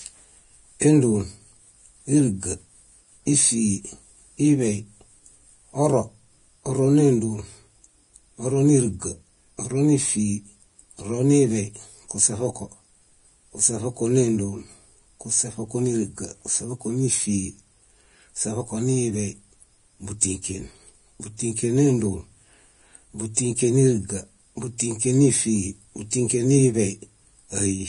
Éndon, íriga, ífiġi, iḃey, oro, oro- néndon, oro- níriga, oro- nífiġi, oroniḃey, kúse-ṗoko, kúse-ṗoko- néndon, kúse-ṗoko- níriga, kúse-ṗoko- nífiġi, kúse-ṗokoniḃey, bútĩken, bútĩkenendon, bútĩkeniriga, bútĩkenifiġi, bútĩken- niḃey, ái.